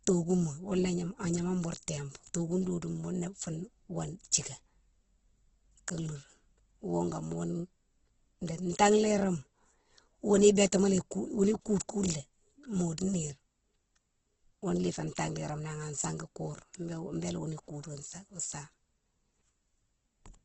Tocouma ghounné agnama bou tempo, tocoume dodoma younné foune thiké ka loroume. wouguéma younne, tinlérama ghounne bétima lé koude, woni koude koude lé modi nire, ghounné fé tinlérama naha a sangui koure bélé younne koude wo sangui sama.